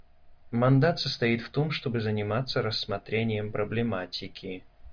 Мандат состоит в том, чтобы заниматься рассмотрением проблематики.